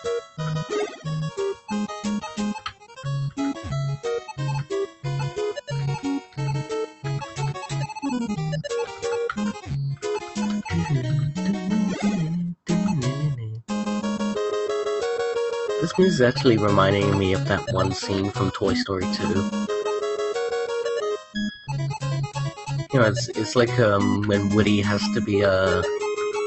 This music is actually reminding me of that one scene from Toy Story 2. You know, it's, it's like um, when Woody has to be uh,